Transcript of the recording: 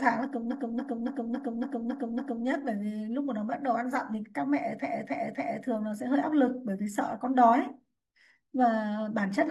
tháng là cứng nhất bởi vì lúc mà nó bắt đầu ăn dặm thì các mẹ thường nó sẽ hơi áp lực bởi vì sợ con đói và bản chất